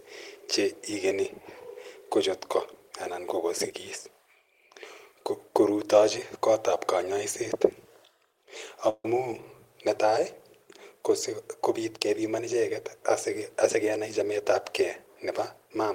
che ikeni kochut ko anan ko kosigis korutachi kot ap kanyaiset amu netai ,ko siko pit kepiman icheget asike nai chametapgei nepo mama